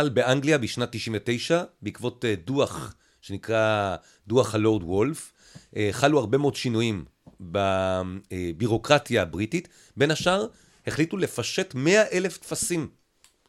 באנגליה בשנת 99, בעקבות אה, דוח שנקרא דוח הלורד וולף, אה, חלו הרבה מאוד שינויים בבירוקרטיה הבריטית. בין השאר, החליטו לפשט 100 אלף טפסים.